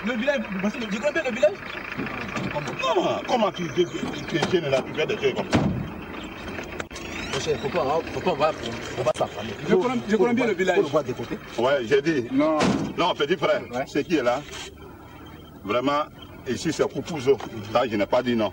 Le village, je connais bien le village Comment? comment tu, gênes la pubère des yeux comme ça faut pas, hein, faut pas, voir, va, on va famille. Je connais bien le village. Faut le voir de côté. Ouais, j'ai dit. Non. Non, petit frère, c'est qui là Vraiment, ici c'est Coupouzo. Ça, je n'ai pas dit non.